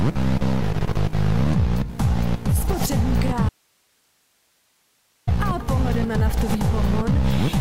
Spotřební krásky, a pohoda na naftový pohon